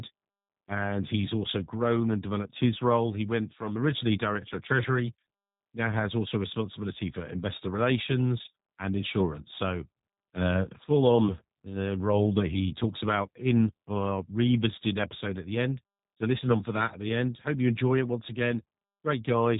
and he's also grown and developed his role. He went from originally director of treasury, now has also responsibility for investor relations and insurance. So, uh, full on uh, role that he talks about in our revisited episode at the end. So, listen on for that at the end. Hope you enjoy it once again. Great guy,